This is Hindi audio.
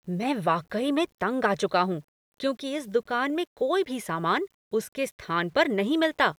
मैं वाकई में तंग आ चुका हूँ क्योंकि इस दुकान में कोई भी सामान उसके स्थान पर नहीं मिलता।